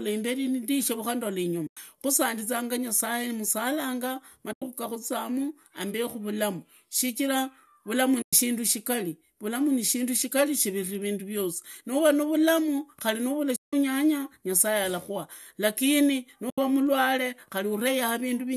imberiyi nishevuka ndoli inyuma, khusandiza nyasaye musalanga maduka ga kuzaamu ambekhu vulamu shichira. Vulamu shindu shigari, vulamu shigali shipiri vindu vyosi, nuva navulamu khari nuva nashunyanga nyasaye alakhua, lakini nuvaa mundu mulwale khari aree yaha vindu